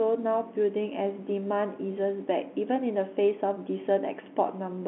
now building as demand eases back even in the face of decent export numbers